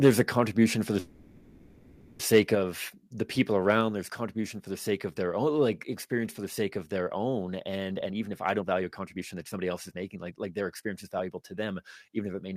there's a contribution for the sake of the people around. There's contribution for the sake of their own, like experience for the sake of their own, and and even if I don't value a contribution that somebody else is making, like like their experience is valuable to them, even if it may